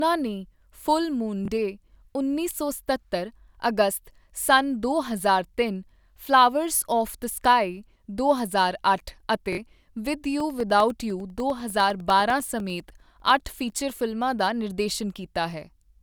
ਨੇ full moon day ਉੱਨੀ ਸੌ ਸਤੱਤਰ, ਅਗਸਤ ਸਨ ਦੋ ਹਜ਼ਾਰ ਤਿੰਨ, ਫਲਾਵਰਸ ਆੱਫ ਦ ਸਕਾਈ ਦੋ ਹਜ਼ਾਰ ਅੱਠ ਅਤੇ ਵਿਦ ਯੂ, ਵਿਦਆਊਟ ਯੂ ਦੋ ਹਜ਼ਾਰ ਬਾਰਾਂ ਸਮੇਤ ਅੱਠ ਫੀਚਰ ਫਿਲਮਾਂ ਦਾ ਨਿਰਦੇਸ਼ਨ ਕੀਤਾ ਹੈ।